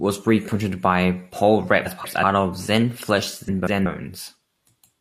was reprinted by Paul Reps as part of "Zen Flesh, Zen Bones".